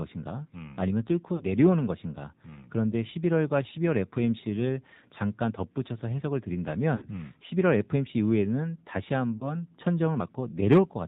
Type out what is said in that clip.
것인가, 음. 아니면 뚫고 내려오는 것인가. 음. 그런데 11월과 12월 FOMC를 잠깐 덧붙여서 해석을 드린다면 음. 11월 FOMC 이후에는 다시 한번 천정을 맞고 내려올 것